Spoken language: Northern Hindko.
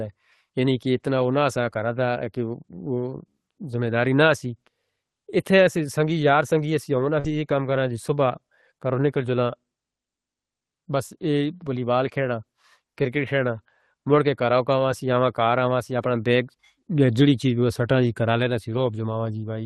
ہے یعنی کہ اتنا انہا سا کر دا کہ وہ ذمہ داری نہ سی اتھے اسی سنگی یار سنگی اسی آونا سی کام کران جی صبح کرو نکل جلا بس ای بلیبال کھڑنا کرکٹ کھڑنا موڑ کے کراو کمان سی آونا کار آونا سی اپنا بیگ جڑی چیز بھی وہ سٹاں جی کرا لینا سی روب جمعوان جی بائی